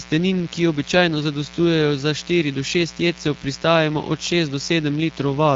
testenin, ki običajno zadostujejo za štiri do šest jedcev, pristavimo od šest do sedem litrov